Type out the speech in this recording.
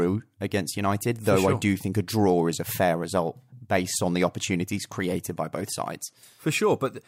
against United, though sure. I do think a draw is a fair result based on the opportunities created by both sides. For sure. But